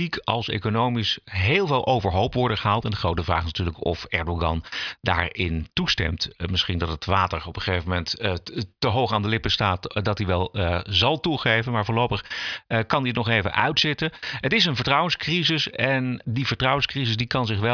als economisch heel veel overhoop worden gehaald. En de grote vraag is natuurlijk of Erdogan daarin toestemt. Eh, misschien dat het water op een gegeven moment eh, te hoog aan de lippen staat, eh, dat hij wel zal toegeven. Maar voorlopig kan hij het nog even uitzitten. Het is een vertrouwenscrisis en die vertrouwenscrisis die kan zich wel